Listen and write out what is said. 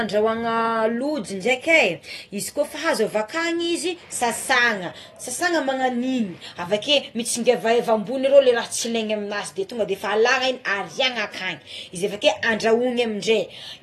fandrahoana lojy dreky é izy kôfa azo avakany izy sasana sasanà magnagn'igny avakeo mintsingevaheva ambony ireo ratsy ilagna amignazy tonga de efa alagna igny de efa ariàgna akagny azy avake andrahona amindray